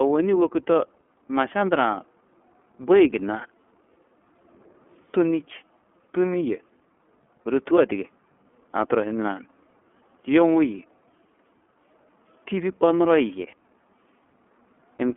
Ôwonni wôku to maša ndurã bui-ĩ gunna tûnni či, tûnni yê ôro Tûa dige aũ turo ho hinirã, yuũ yê tîbi onuroi yê imbi